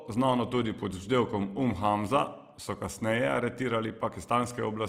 znano tudi pod vzdevkom Um Hamza, so kasneje aretirale pakistanske